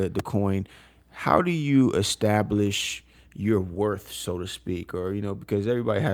the the coin, how do you establish? your worth, so to speak, or you know, because everybody has